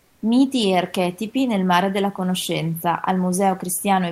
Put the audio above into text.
Miti e archetipi nel mare della conoscenza", al Museo Cristiano e